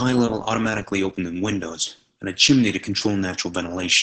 high-level automatically opening windows and a chimney to control natural ventilation.